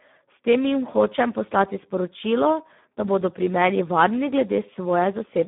S tem jim hočem poslati sporočilo, da bodo pri meni varni glede svoje